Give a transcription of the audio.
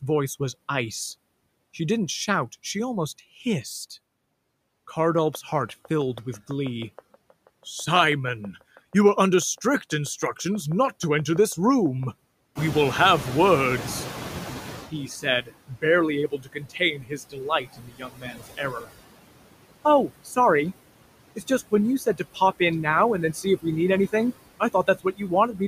voice was ice. She didn't shout, she almost hissed. Cardulp's heart filled with glee. Simon, you were under strict instructions not to enter this room. We will have words, he said, barely able to contain his delight in the young man's error. Oh, sorry. It's just when you said to pop in now and then see if we need anything, I thought that's what you wanted me